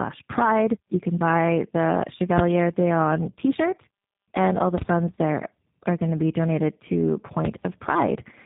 slash pride, you can buy the Chevalier d'Eon t-shirt and all the funds there are going to be donated to Point of Pride.